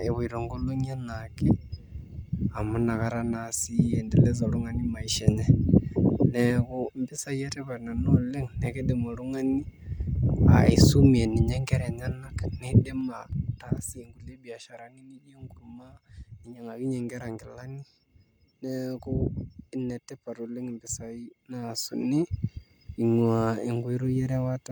epoito nkolong'i enaa ake amu nakata naa sii iendeleza oltung'ani maisha enye neeku mpisaai etipat nena oleng' naa kiidim oltung'ani aisumie ninye nkera enyenak niidim ataasie nkulie biasharani nijio enkurma ninyiang'akinyie nkera nkilani neeku enetipat oleng' mpisaai naasuni ingua enkoitoi erewata